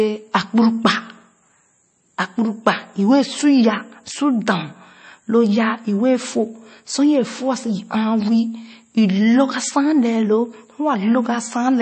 a kpuru kpa a kpuru kpa i wɛɛ su ya su daah lo ya i wɛɛ fo sor wɛɛ fo ah sa i āā wii i lōg as a lɛ loo sor wa lōga